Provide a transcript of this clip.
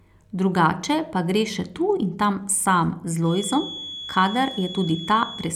Drugače pa gre še tu in tam sam z Lojzom, kadar je tudi ta brez